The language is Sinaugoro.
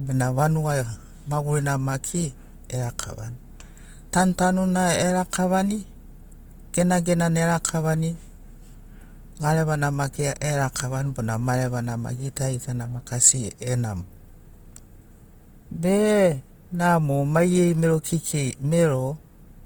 bena vanuga magurina maki erakavani tantanuna erakavani genagenana erakavani garevana maki erakavani bona marevana ma gitagitana maki asi enamoni be namo mai geri mero keikei mero